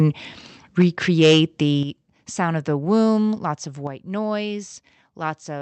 recreate the sound of the womb, lots of white noise, lots